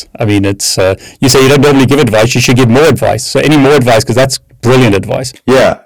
I mean, it's uh, you say you don't normally give advice; you should give more advice. So, any more advice because that's brilliant advice. Yeah,